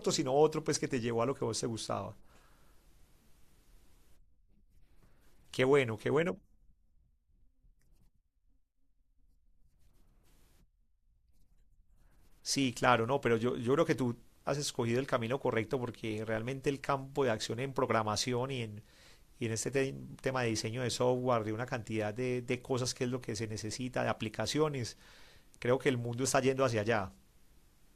sino otro pues que te llevó a lo que a vos te gustaba. Qué bueno, qué bueno. Sí, claro, no, pero yo, yo creo que tú has escogido el camino correcto porque realmente el campo de acción en programación y en, Y en este te- tema de diseño de software, de una cantidad de, de cosas que es lo que se necesita, de aplicaciones, creo que el mundo está yendo hacia allá.